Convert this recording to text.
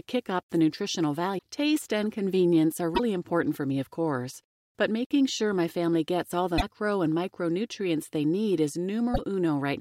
kick up the nutritional value. Taste and convenience are really important for me, of course, but making sure my family gets all the macro and micronutrients they need is numero uno right